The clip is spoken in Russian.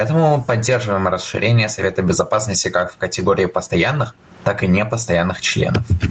Поэтому мы поддерживаем расширение Совета Безопасности как в категории постоянных, так и непостоянных членов.